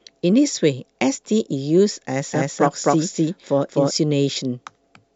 in this way S T is used as a proxy for insinuation